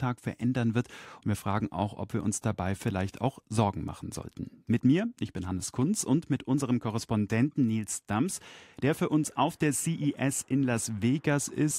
verändern wird. Und wir fragen auch, ob wir uns dabei vielleicht auch Sorgen machen sollten. Mit mir, ich bin Hannes Kunz und mit unserem Korrespondenten Nils Dams, der für uns auf der CES in Las Vegas ist